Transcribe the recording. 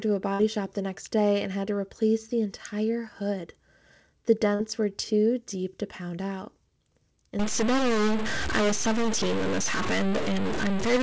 to a body shop the next day and had to replace the entire hood. The dents were too deep to pound out. Incidentally, I was 17 when this happened, and I'm 30 today,